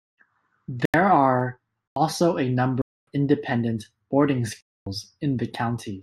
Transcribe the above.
There are also a number independent boarding schools in the county.